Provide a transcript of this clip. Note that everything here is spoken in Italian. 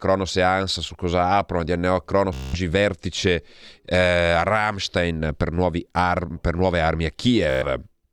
Cronos e ANSA su cosa aprono, ADN Cronos oggi vertice eh, Rammstein per, arm, per nuove armi a Kiev,